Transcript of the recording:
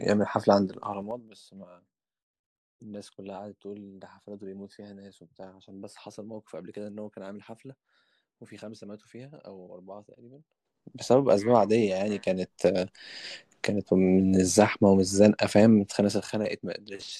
يعمل حفلة عند الأهرامات بس ما الناس كلها قعدت تقول ده حفلات بيموت فيها ناس وبتاع عشان بس حصل موقف قبل كده إن هو كان عامل حفلة وفي خمسة ماتوا فيها أو أربعة تقريبا بسبب أسباب عادية يعني كانت كانت من الزحمة ومن الزنقة فاهم الناس اتخنقت ما قدرتش